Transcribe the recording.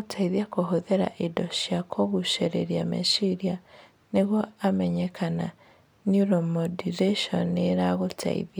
egũgũteithia kũhũthĩra indo cia kũgucĩrĩria meciria nĩguo amenye kana neuromodulation nĩ ĩragũteithia.